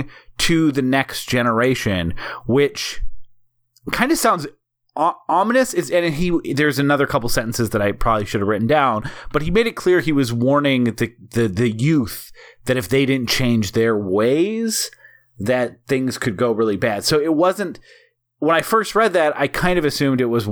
to the next generation, which kind of sounds o- ominous. It's, and he there's another couple sentences that I probably should have written down, but he made it clear he was warning the the, the youth that if they didn't change their ways, that things could go really bad. So it wasn't when I first read that, I kind of assumed it was